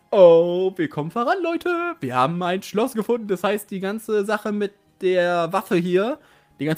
Oh, wir kommen voran, Leute. Wir haben ein Schloss gefunden. Das heißt, die ganze Sache mit der Waffe hier die ganze